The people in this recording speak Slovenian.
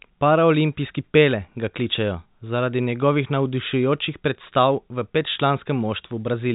Paraolimpijski Pele ga kličejo, zaradi njegovih navdušujočih predstav v petčlanskem moštvu Brazilije.